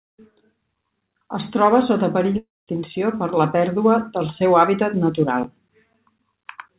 Es troba sota perill d'extinció per la pèrdua del seu hàbitat natural.